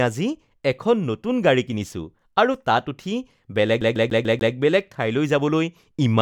আজি এখন নতুন গাড়ী কিনিছো আৰু তাত উঠি বেলেগ বেলেগ ঠাইলৈ যাবলৈ